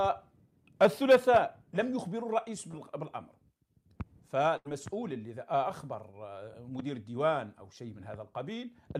فالثلاثاء لم يخبروا الرئيس بالامر فالمسؤول الذي آه، اخبر آه، مدير الديوان او شيء من هذا القبيل